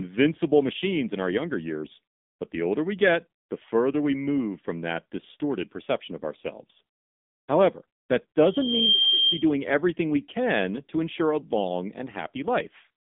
invincible machines in our younger years, but the older we get, the further we move from that distorted perception of ourselves. However, that doesn't mean we shouldn't be doing everything we can to ensure a long and happy life.